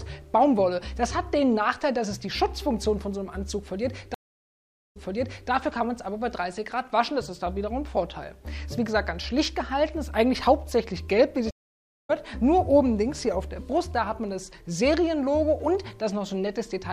Baumwolle. Das hat den Nachteil, dass es die Schutzfunktion von so einem Anzug verliert. Dafür kann man es aber bei 30 Grad waschen. Das ist dann wiederum ein Vorteil. Ist wie gesagt ganz schlicht gehalten, ist eigentlich hauptsächlich gelb, wie sich gehört. Nur oben links hier auf der Brust, da hat man das Serienlogo und das ist noch so ein nettes Detail